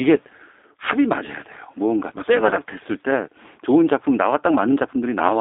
이게 합이 맞아야 돼요. 무언가 맞습니다. 때가 딱 됐을 때 좋은 작품 나와 딱 맞는 작품들이